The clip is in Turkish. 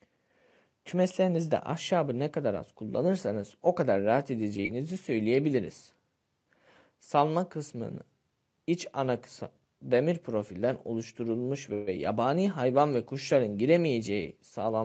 Kümeslerinizde ahşabı ne kadar az kullanırsanız o kadar rahat edeceğinizi söyleyebiliriz. Salma kısmını iç ana kısa demir profilden oluşturulmuş ve yabani hayvan ve kuşların giremeyeceği sağlamlıkta